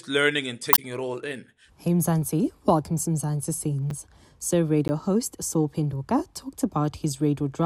learning and taking it all in. Hey Mzansi, welcome to Mzansi Scenes. So radio host Sol Phenduka talked about his radio